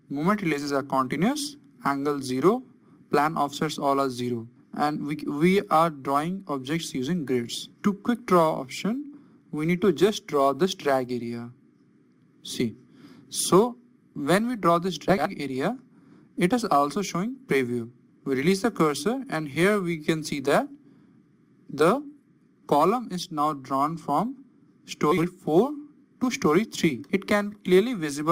moment releases are continuous, angle 0, plan offsets all are 0 and we, we are drawing objects using grids. To quick draw option, we need to just draw this drag area. See, so when we draw this drag area, it is also showing preview. We release the cursor and here we can see that the column is now drawn from story 4 to story 3. It can be clearly visible